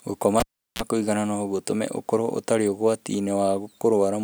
Gũkoma kũigana no gũtũme ũkorũo ũtarĩ ũgwati-inĩ wa kũrũara